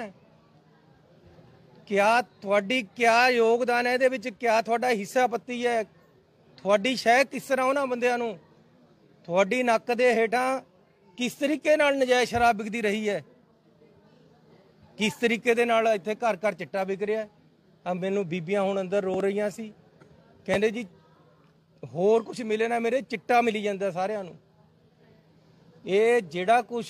ਕਿਆ ਤੁਹਾਡੀ ਕਿਆ ਯੋਗਦਾਨ ਹੈ ਇਹਦੇ ਵਿੱਚ ਕਿਆ ਤੁਹਾਡਾ ਹਿੱਸਾ ਪੱਤੀ ਹੈ ਤੁਹਾਡੀ ਸ਼ਹਿ ਕਿਸ ਤਰ੍ਹਾਂ ਉਹਨਾਂ ਬੰਦਿਆਂ ਨੂੰ ਤੁਹਾਡੀ ਨੱਕ ਦੇ ਹੇਠਾਂ ਕਿਸ ਤਰੀਕੇ ਨਾਲ ਨਜਾਇਜ਼ ਸ਼ਰਾਬ ਵਿਕਦੀ ਰਹੀ ਹੈ ਕਿਸ ਤਰੀਕੇ ਦੇ ਨਾਲ ਇੱਥੇ ਘਰ ਘਰ ਚਿੱਟਾ ਵਿਕ ਰਿਹਾ ਆ ਮੈਨੂੰ ਬੀਬੀਆਂ ਹੁਣ ਅੰਦਰ ਰੋ ਰਹੀਆਂ ਸੀ ਕਹਿੰਦੇ ਜੀ ਹੋਰ ਕੁਝ ਮਿਲੇ ਨਾ ਮੇਰੇ ਚਿੱਟਾ ਮਿਲੀ ਜਾਂਦਾ ਸਾਰਿਆਂ ਨੂੰ ਇਹ ਜਿਹੜਾ ਕੁਝ